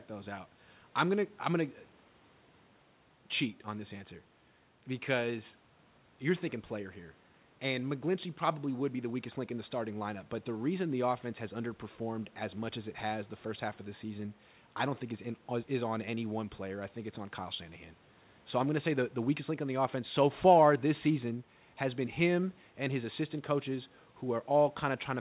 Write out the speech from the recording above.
those out. I'm gonna I'm gonna cheat on this answer because you're thinking player here, and McGlinchey probably would be the weakest link in the starting lineup. But the reason the offense has underperformed as much as it has the first half of the season, I don't think is in, is on any one player. I think it's on Kyle Shanahan. So I'm gonna say the, the weakest link on the offense so far this season has been him and his assistant coaches who are all kind of trying to